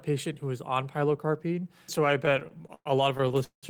patient who was on pilocarpine. So I bet a lot of our listeners